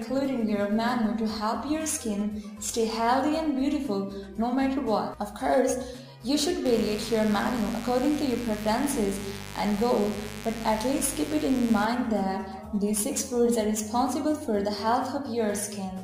include in your menu to help your skin stay healthy and beautiful no matter what. Of course, you should variate your menu according to your preferences and goal, but at least keep it in mind that these 6 foods are responsible for the health of your skin.